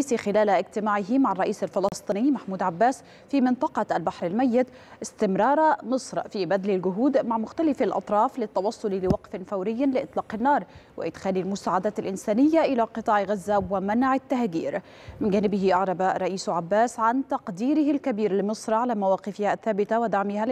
خلال اجتماعه مع الرئيس الفلسطيني محمود عباس في منطقه البحر الميت استمرار مصر في بذل الجهود مع مختلف الاطراف للتوصل لوقف فوري لاطلاق النار وادخال المساعدات الانسانيه الى قطاع غزه ومنع التهجير. من جانب به أعرب رئيس عباس عن تقديره الكبير لمصر على مواقفها الثابتة ودعمها